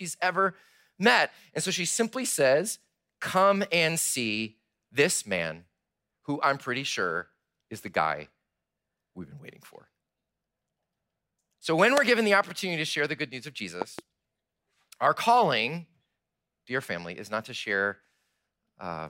she's ever met. And so she simply says, Come and see this man who I'm pretty sure is the guy we've been waiting for. So, when we're given the opportunity to share the good news of Jesus, our calling, dear family, is not to share uh,